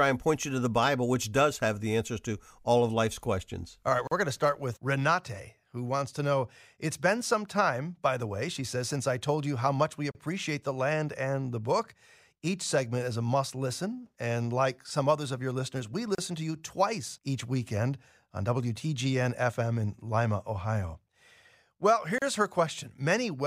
and point you to the Bible, which does have the answers to all of life's questions. All right, we're going to start with Renate, who wants to know It's been some time, by the way, she says, since I told you how much we appreciate the land and the book. Each segment is a must listen, and like some others of your listeners, we listen to you twice each weekend on WTGN FM in Lima, Ohio. Well, here's her question. Many